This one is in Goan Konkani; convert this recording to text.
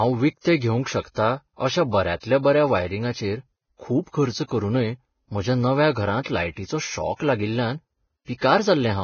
हांव विकतें घेवंक शकतां अशा बऱ्यांतल्या बऱ्या वायरिंगाचेर खूब खर्च करूनय म्हज्या नव्या घरांत लायटीचो शॉक लागिल्ल्यान पिकार जाल्लें हांव.